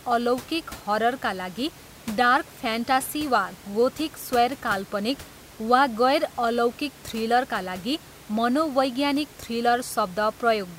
अलौकिक हररका लागि डार्क फ्यान्टासी वा गोथिक स्वैरकाल्पनिक, वा गैर अलौकिक थ्रिलरका लागि मनोवैज्ञानिक थ्रिलर शब्द प्रयोग